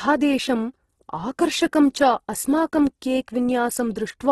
यथादेशम्, आकर्षकं च अस्माकं केक् विन्यासं दृष्ट्वा